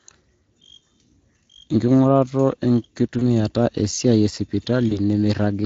enking'uraroto enkitumiata esiai esipitali nemeiragi